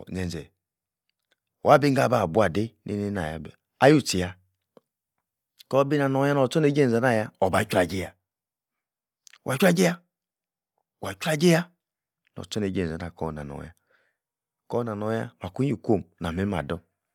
i-zen-zen wabi-ingor abah-buadei neina-nah yah-meh ah-you-tchi yah kobi-nah-yor yah nor-tchorneijei enzana yah obah juajei yah, wah-juajei yah wah jruajei-yah nor-tchorne-iejei nza-ah-nah akor-nah-nor-yah kor-nah nor-yah makwuinyi ikwom nah-meimah ador